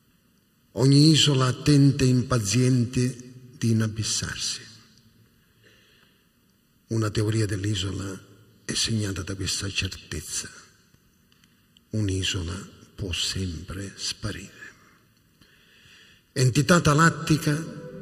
Ogni isola tenta impaziente di inabissarsi. Una teoria dell'isola è segnata da questa certezza. Un'isola può sempre sparire. Entità talattica,